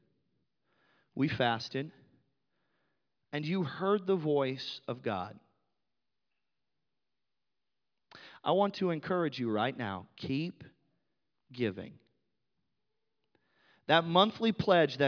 we fasted, and you heard the voice of God. I want to encourage you right now keep giving. That monthly pledge that